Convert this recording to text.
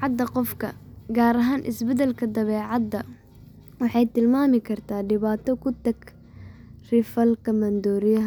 qofka, gaar ahaan isbeddelka dabeecadda, waxay tilmaami kartaa dhibaato ku-takri-falka maandooriyaha.